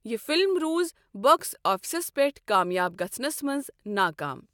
یہ فلم روٗز باکس آفسس پیٹھ کامیاب گژھنس منٛز ناکام۔